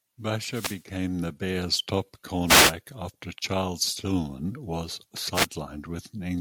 Vasher became the Bears' top cornerback after Charles Tillman was sidelined with an